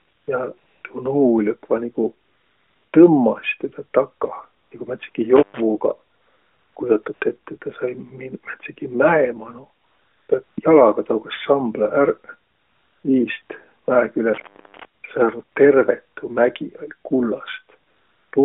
ja tuu nuul õkva nigu tõmmas' tedä takah nigu määntsegi jovvugaq. Ja kujotat ette, tä sai min- määntsegi mäe manoq. Ku tä jalaga tougas' sambõ ärq iist mäekülelt, tä sai arvo, et terveq tuu mägi oll' kullast,